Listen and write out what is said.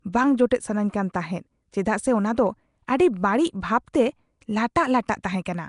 ᱵᱟᱝ ᱡᱚᱴᱮᱫ ᱥᱟᱱᱟᱧ ᱠᱟᱱ ᱛᱟᱦᱮᱸᱜ ᱪᱮᱫᱟᱜ ᱥᱮ ᱚᱱᱟ ᱫᱚ ᱟᱹᱰᱤ ᱵᱟᱹᱲᱤᱡ ᱵᱷᱟᱵᱽᱛᱮ ᱞᱟᱴᱟᱜᱼᱞᱟᱴᱟᱜ ᱛᱟᱦᱮᱸᱠᱟᱱᱟ